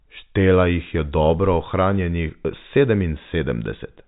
Štela jih je dobro ohranjenih sedeminsedemdeset.